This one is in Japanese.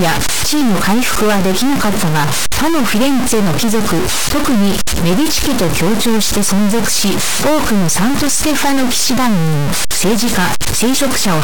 や地位の回復はできなかったが、他のフィレンツェの貴族、特にメディチ家と協調して存続し、多くのサントステファの騎士団員、政治家、聖職者を